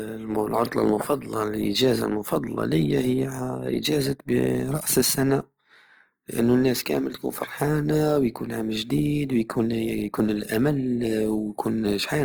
ال- العطلة المفضلة الإجازة المفضلة لية هي هي اجازة رأس السنة لأنو الناس كامل تكون فرحانة ويكون عام جديد ويكون- يكون الأمل ويكون شحال